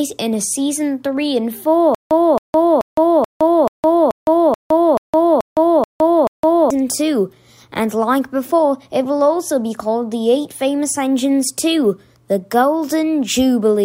Eight in a Season 3 and 4. Season 2. And like before, it will also be called The Eight Famous Engines 2 the Golden Jubilee.